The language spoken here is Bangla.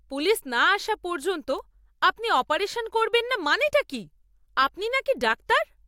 পুলিশ না আসা পর্যন্ত আপনি অপারেশন করবেন না মানেটা কী? আপনি নাকি ডাক্তার!